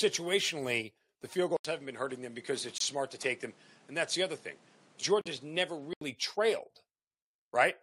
situationally, the field goals haven't been hurting them because it's smart to take them. And that's the other thing. Georgia's never really trailed, right?